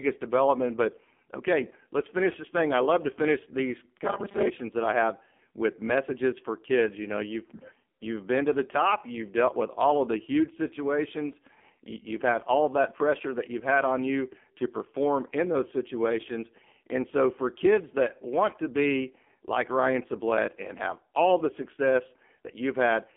biggest development. But Okay, let's finish this thing. I love to finish these conversations that I have with messages for kids. You know, you've you've been to the top, you've dealt with all of the huge situations, you've had all of that pressure that you've had on you to perform in those situations. And so for kids that want to be like Ryan Sublette and have all the success that you've had,